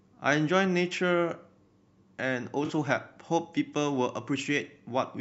I enjoy nature and also help hope people were appreciate what we